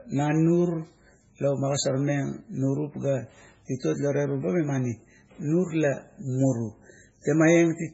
na nurla magasormeng nurup ga titot la teruba memani? Nur la muru. Temaieng